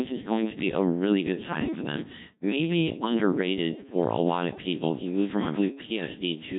this is going to be a really good signing for them. Maybe underrated for a lot of people. He moved from I believe PSV to